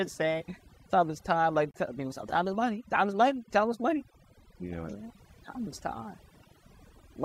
saying. Time is time. Like mean, time is money. Time is money. Time is money. yeah. Time is time